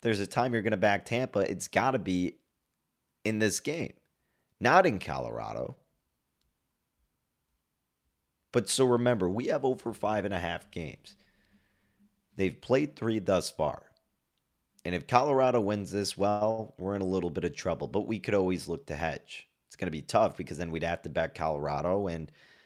there's a time you're going to back Tampa, it's got to be in this game, not in Colorado. But so remember, we have over five and a half games. They've played three thus far. And if Colorado wins this, well, we're in a little bit of trouble, but we could always look to hedge. It's going to be tough because then we'd have to bet Colorado, and,